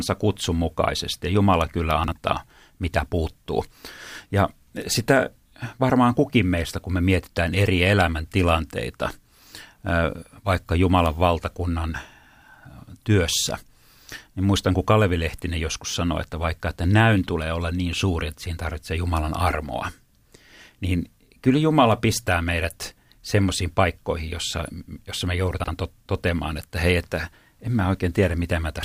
kutsun mukaisesti ja Jumala kyllä antaa, mitä puuttuu. Ja sitä varmaan kukin meistä, kun me mietitään eri elämäntilanteita, vaikka Jumalan valtakunnan työssä, niin muistan, kun Kalevi Lehtinen joskus sanoi, että vaikka että näyn tulee olla niin suuri, että siinä tarvitsee Jumalan armoa, niin kyllä Jumala pistää meidät semmoisiin paikkoihin, jossa, jossa me joudutaan totemaan, että hei, että en mä oikein tiedä, miten mä tästä